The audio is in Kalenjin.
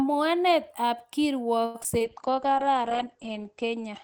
Amwuanet ab kirwagkset kokararan eng Kenya